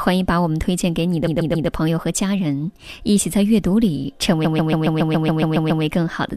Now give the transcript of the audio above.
欢迎把我们推荐给你的朋友和家人，一起在阅读里成为更好的